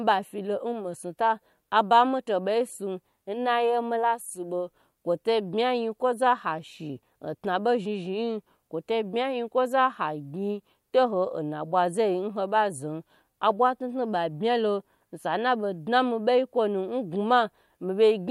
be filo n mi snuta aba mi toboi su n nai ye mi lasubo koto bmi nyikoza wa shi knabo zhni zhniyi koto bmi nyikoza hagye to hona bwazai n bazom osa na bagnami bayi n gwuma n begye